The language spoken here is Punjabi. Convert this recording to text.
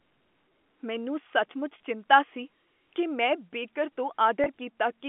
ਮੈਨੂੰ ਸੱਚਮੁੱਚ ਚਿੰਤਾ ਸੀ ਕੀ ਮੈਂ ਬੇਕਰ ਤੋਂ ਆਰਡਰ ਕੀਤਾ